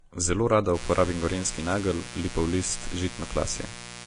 Zelo rada uporabim gorenjski nagelj, lipov list, žitno klasje.